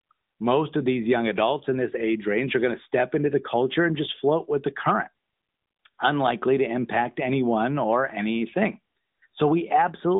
Most of these young adults in this age range are going to step into the culture and just float with the current unlikely to impact anyone or anything. So we absolutely